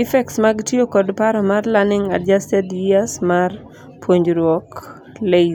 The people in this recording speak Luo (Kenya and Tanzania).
Effects mag tiyo kod paro mar Learning Adjusted Years mar puonruok (LAYS).